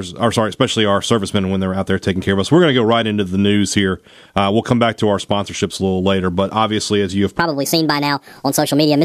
or sorry, especially our servicemen when they're out there taking care of us. We're going to go right into the news here. Uh, we'll come back to our sponsorships a little later, but obviously, as you have probably seen by now on social media,